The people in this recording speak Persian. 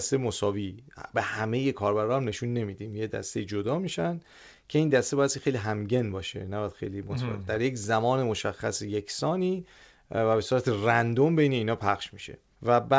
دسته مساوی به همه کاربرا هم نشون نمیدیم یه دسته جدا میشن که این دسته باید خیلی همگن باشه نه باید خیلی متفاوت در یک زمان مشخص یکسانی و به صورت رندوم بین اینا پخش میشه و بعد